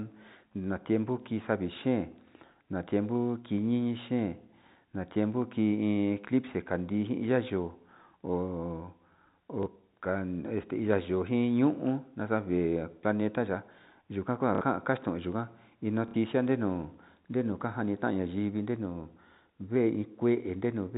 nativo kixa'a niyen tiempo kinini xhen na'a tiempo ke iin eclipse kande iya yo'o ho kan este iyayo nji ñuu, uun naxave planeta ya'a yukaka kan kaxton yukuan inoticia ninu ninu kanja nikanya yivininu vee iin nii kue ye nuu